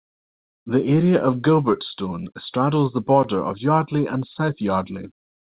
The area of Gilbertstone straddles the border of Yardley and South Yardley.